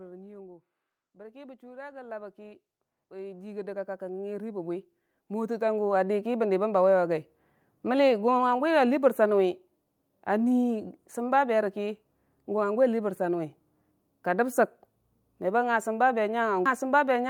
rə nyuiya, ga bərki bə chʊ da gə labbek jii gə dəgnga kangka gəyəngn a riibə bwi, mwotətagu a dii ki bən dii bən bauwe wa gai, mənn a gwa hangu a liibɨrsanwi, a nui səmba berəki, a gwa hangu a Lii bɨrsanwi, ka dəb səg me ba nga səmba abe nya hange me ba nga səmba abe nya